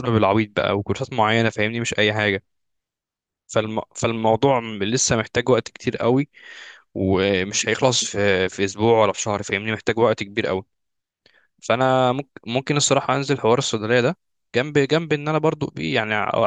بالعبيط بقى وكورسات معينه فاهمني مش اي حاجه فالم... فالموضوع م- لسه محتاج وقت كتير قوي ومش هيخلص في في اسبوع ولا في شهر فاهمني محتاج وقت كبير قوي فانا ممكن ممكن الصراحه انزل حوار الصيدليه ده جنب جنب ان انا برضو بي يعني على